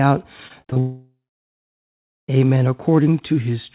out the Amen. According to his